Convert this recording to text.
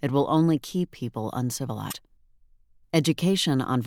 It will only keep people uncivilized. Education on